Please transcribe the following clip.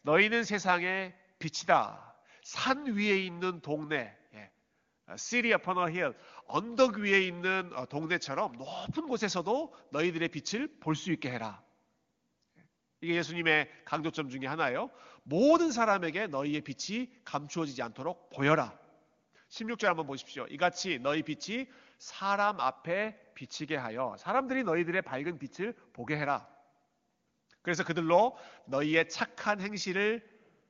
너희는 세상의 빛이다. 산 위에 있는 동네, 어, city upon a hill, 언덕 위에 있는 어, 동네처럼 높은 곳에서도 너희들의 빛을 볼 수 있게 해라. 이게 예수님의 강조점 중에 하나예요. 모든 사람에게 너희의 빛이 감추어지지 않도록 보여라. 16절 한번 보십시오. 이같이 너희 빛이 사람 앞에 비치게 하여 사람들이 너희들의 밝은 빛을 보게 해라. 그래서 그들로 너희의 착한 행실을